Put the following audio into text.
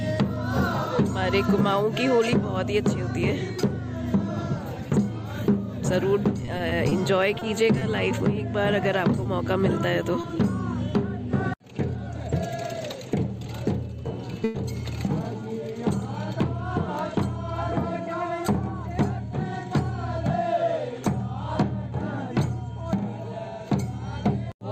हमारे कुमाऊँ की होली बहुत ही अच्छी होती है ज़रूर इन्जॉय कीजिएगा लाइफ में एक बार अगर आपको मौका मिलता है तो